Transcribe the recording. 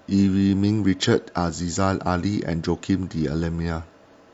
Yee Eu Ming Richard Aziza Ali and Joaquim D'Almeida